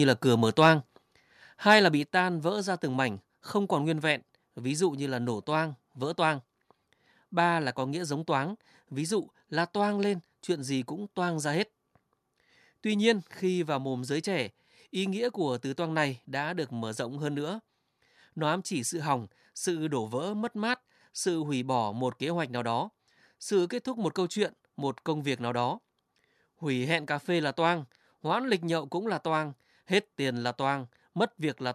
là cửa mở toang. Hai là bị tan vỡ ra từng mảnh, không còn nguyên vẹn, ví dụ như là nổ toang, vỡ toang. Ba là có nghĩa giống toáng, ví dụ là toang lên, chuyện gì cũng toang ra hết. Tuy nhiên, khi vào mồm giới trẻ, ý nghĩa của từ toang này đã được mở rộng hơn nữa. Nó ám chỉ sự hỏng, sự đổ vỡ, mất mát, sự hủy bỏ một kế hoạch nào đó, sự kết thúc một câu chuyện, một công việc nào đó. Hủy hẹn cà phê là toang, hoãn lịch nhậu cũng là toang, hết tiền là toang, mất việc là